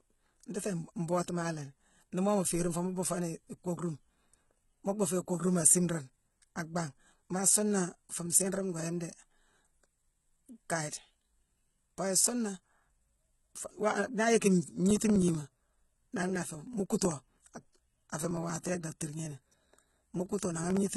ndiiti mbootu maa léé ghi. Nii moo mu féérine fooni, mu bhuu fooni ikookruma. Mu bhuu foo ikoockurma, asiimerane ak bangh, ma suuna fuu nsiirima ngoo yandi kaye déé. Pabia suuna-fa-wa-naa ayiick ngniiti ngniima nangh na aféé mu kuutoo, aféé muu waatéégh dhéé ak thiignani. Mu kuutoo nangha agniiti